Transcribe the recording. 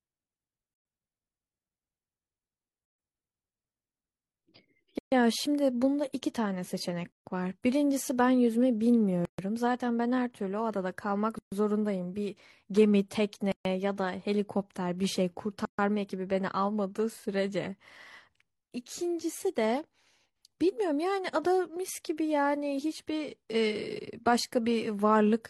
Ya şimdi bunda iki tane seçenek var. Birincisi ben yüzme bilmiyorum. Zaten ben her türlü o adada kalmak zorundayım. Bir gemi, tekne ya da helikopter bir şey kurtarma ekibi beni almadığı sürece. İkincisi de Bilmiyorum yani ada mis gibi yani hiçbir e, başka bir varlık